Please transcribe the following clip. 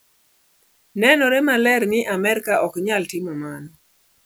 Nenore maler ni Amerka ok nyal timo mano.